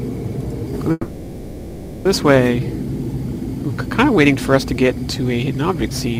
Go this way. We're kind of waiting for us to get to a hidden object scene.